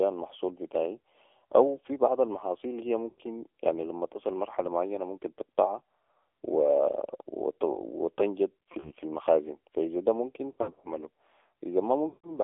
المحصول بتاعي او في بعض المحاصيل هي ممكن لمن تصل مرحلة معينة ممكن تقطعا وتنجض في المخازن إذا ده ممكن بعملو إذا ما ممكن